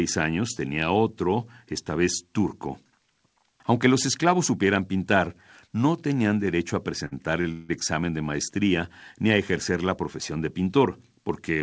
seis años, tenía otro, esta vez turco. Aunque los esclavos supieran pintar, no tenían derecho a presentar el examen de maestría ni a ejercer la profesión de pintor, porque,